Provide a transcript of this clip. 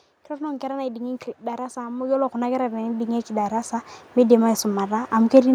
kitoronok inkera naidingieki darasa amu ore tenidingieki darasa meidim aisumata mauj ketii